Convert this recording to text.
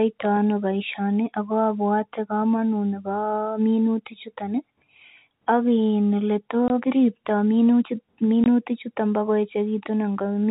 ano boisioni ako abwote komonut nebo minutik chuton ih ak in eleto kiriptoo minutik chuton bakoechekitun, ngomiten